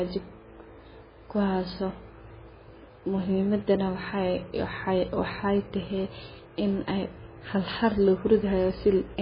mahaystan en hal hal lohurday